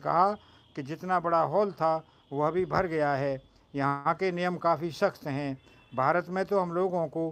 कहा कि जितना बड़ा हॉल था वह भी भर गया है यहाँ के नियम काफ़ी सख्त हैं भारत में तो हम लोगों को